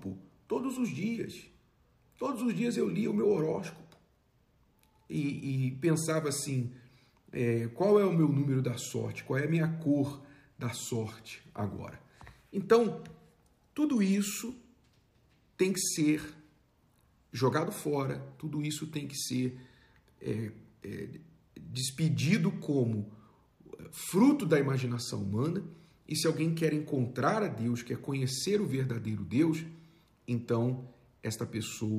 todos os dias. Todos os dias eu lia o meu horóscopo e, e pensava assim: é, qual é o meu número da sorte? Qual é a minha cor da sorte agora? Então, tudo isso tem que ser jogado fora, tudo isso tem que ser é, é, despedido como é, fruto da imaginação humana e se alguém quer encontrar a Deus, quer conhecer o verdadeiro Deus, então esta pessoa